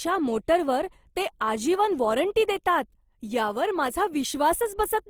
मोटरवर ते आजीवन वॉरंटी देतात यावर माझा विश्वासच बसत